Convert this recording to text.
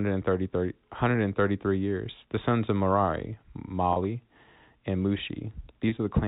133, years. The sons of Merari, Mahli, and Mushi. These are the clans